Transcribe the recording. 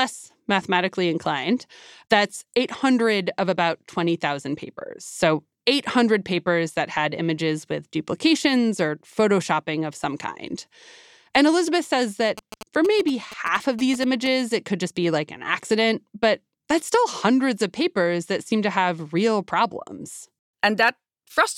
less mathematically inclined, that's 800 of about 20,000 papers. So 800 papers that had images with duplications or photoshopping of some kind. And Elizabeth says that for maybe half of these images, it could just be like an accident, but that's still hundreds of papers that seem to have real problems. And that